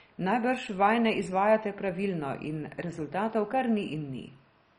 Najbrž vaj ne izvajate pravilno in rezultatov kar ni in ni.